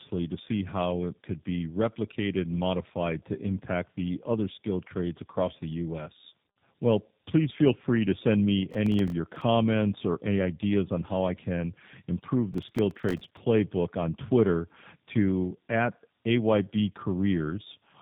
to see how it could be replicated and modified to impact the other skilled trades across the U.S. Well, please feel free to send me any of your comments or any ideas on how I can improve the skilled trades playbook on Twitter to at AYB Careers